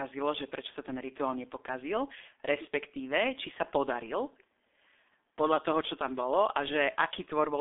pokazilo, že prečo sa ten rituál nepokazil, respektíve či sa podaril podľa toho, čo tam bolo a že aký tvor bol